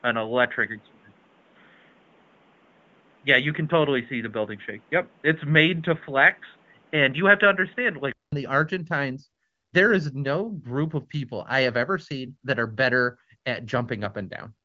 an electric experience. Yeah, you can totally see the building shake. Yep. It's made to flex. And you have to understand, like, when the Argentines, there is no group of people I have ever seen that are better at jumping up and down.